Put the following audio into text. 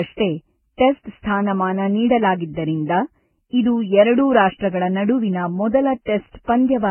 Test ಸ್ಥಾನಮಾನ ನೀಡಲಾಗಿದ್ದರಿಂದ, ಇದು ಎರಡೂ ರಾಷ್ಟ್ರಗಳ ನಡುವಿನ ಮೊದಲ ಟೆಸ್ಟ್ ಪಂದ್ಯವಾಗಿತ್ತು.